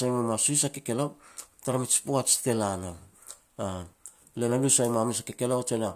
sai memu a suhis a kekeleo tara mij poaj te la nam, aah. Le na lu sai mu a mes a kekeleo